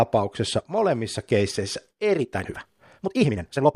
tapauksessa molemmissa keisseissä erittäin hyvä, mutta ihminen sen lopulta